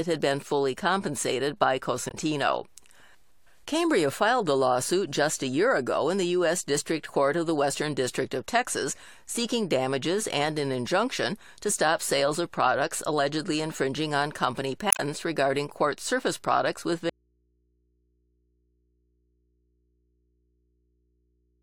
it had been fully compensated by Cosentino. Cambria filed the lawsuit just a year ago in the U.S. District Court of the Western District of Texas, seeking damages and an injunction to stop sales of products allegedly infringing on company patents regarding quartz surface products with